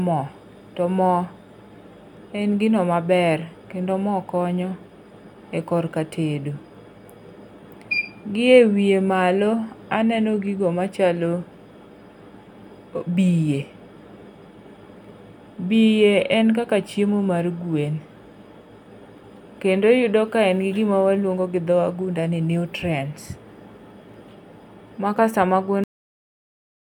mo. To mo en gino maber, kendo mo konyo e korka tedo. Gi e wiye malo aneno gogo machalo bie. Bie en kaka chiemo mar gwen. Kendo iyudo ka en gi gima waluongo gi dho wagunda ni nutrients. Ma ka sama gweno